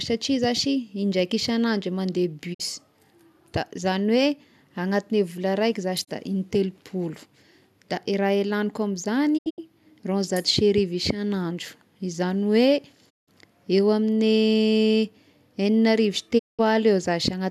satria zashy indraiky isan'andro mandeha bus, da zany hoe agnatiny vola raika zashy da in-telopolo, da i raha lagniko amin'izany rônzato sy arivo isan'andro izany hoe eo amin'ny egnina arivo sy aly eo zashy